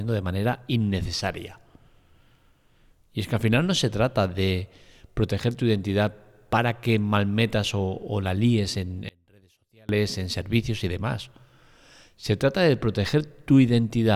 de manera innecesaria? Y es que al final no se trata de proteger tu identidad para que malmetas o, o la líes en, en redes sociales, en servicios y demás. Se trata de proteger tu identidad